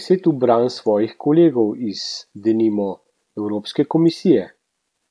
besed v bran svojih kolegov iz, denimo, evropske komisije.